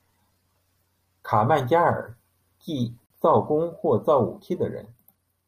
卡曼加尔即造弓或造武器的人。